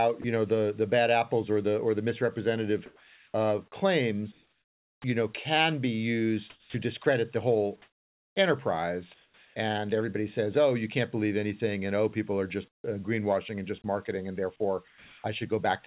out you know the the bad apples or the or the misrepresentative uh, claims you know can be used to discredit the whole enterprise and everybody says oh you can't believe anything and oh people are just uh, greenwashing and just marketing and therefore i should go back to